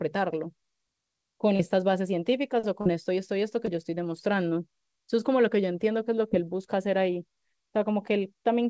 interpretarlo con estas bases científicas o con esto y esto y esto que yo estoy demostrando. Eso es como lo que yo entiendo que es lo que él busca hacer ahí. O sea, como que él también